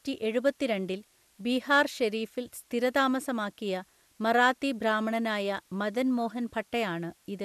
ആയിരത്തിഎണ്ണൂറ്റിഎഴുപത്തിരണ്ടിൽ ബീഹാർ ഷെരീഫിൽ സ്ഥിരതാമസമാക്കിയ മറാത്തി ബ്രാഹ്മണനായ മദൻ മോഹൻ ഭട്ടയാണ് ഇത്